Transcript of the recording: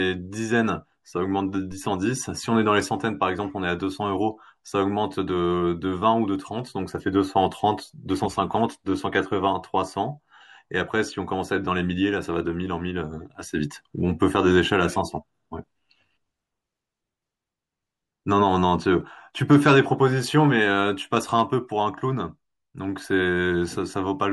les dizaines, ça augmente de 10 en 10. Si on est dans les centaines, par exemple, on est à 200 euros, ça augmente de, de 20 ou de 30. Donc ça fait 230, 250, 280, 300. Et après, si on commence à être dans les milliers, là, ça va de 1000 en 1000 euh, assez vite. Ou on peut faire des échelles à 500. Non, non, non, tu, tu peux faire des propositions, mais euh, tu passeras un peu pour un clown. Donc c'est ça, ça vaut pas le